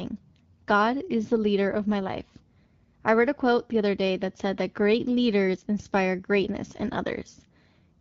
thing God is the leader of my life. I read a quote the other day that said that great leaders inspire greatness in others.